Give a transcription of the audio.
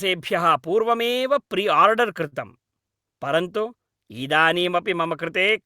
पूर्वमेव प्रिआर्डर् कृतम्, परन्तु इदानीमपि मम कृते